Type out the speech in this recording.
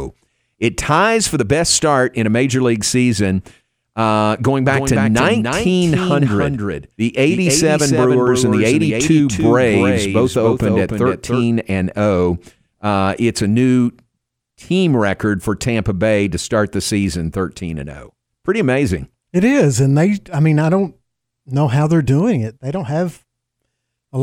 It ties for the best start in a major league season uh, going back to 1900. The 87 Brewers and the 82 Braves both opened at 13 and 0. Uh, it's a new team record for Tampa Bay to start the season 13 and 0. Pretty amazing. It is, and they. I mean, I don't know how they're doing it. They don't have a